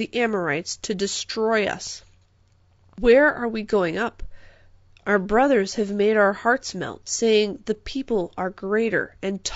the Amorites, to destroy us. Where are we going up? Our brothers have made our hearts melt, saying, The people are greater and